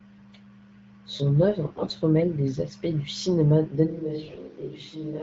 Son œuvre entremêle des aspects du cinéma d'animation et du cinéma